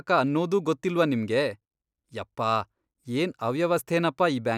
ಅನ್ನೋದೂ ಗೊತ್ತಿಲ್ವಾ ನಿಮ್ಗೆ? ಯಪ್ಪ, ಏನ್ ಅವ್ಯವಸ್ಥೆನಪ ಈ